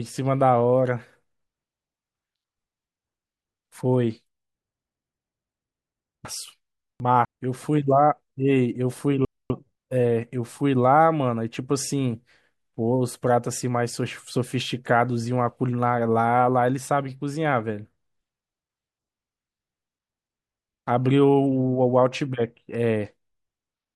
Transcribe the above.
em cima da hora. Foi março. Eu fui lá, ei, eu fui, é, eu fui lá, mano. E tipo assim. Pô, os pratos assim mais so- sofisticados e uma culinária lá, lá ele sabe cozinhar, velho. Abriu o, o Outback. É.